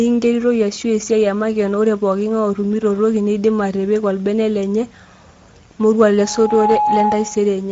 nikigeritoi arashu esiai emakeon oree pookingay otumito toki neeidim atipika olbene lenye moruao lesotore lentaisere enye.